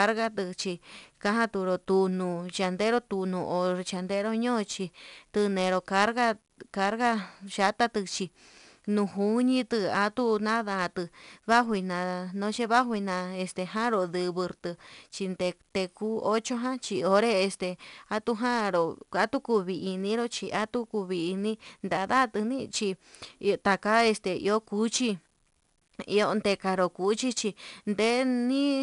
kargatu chí kaja tunuu yandenru tunuu onro chandenró ñoo chí, tunero carga carga chata tuchí ñujunitu atuu ñandatu bajuina yuxhi huajina este njanru ndinjurtu chindete kuu ocho jan chi onre este njaru njanru gatuu kuvini nduchi atuu kuvini ndadatuni chí taka este iho cuchi, iho tekanru cuchi chí ndenii